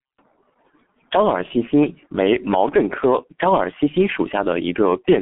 獐耳细辛为毛茛科獐耳细辛属下的一个变